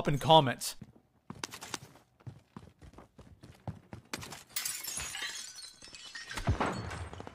and comment.